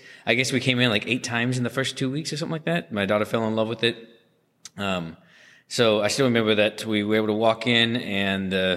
I guess we came in like eight times in the first two weeks or something like that. My daughter fell in love with it. Um, so I still remember that we were able to walk in and the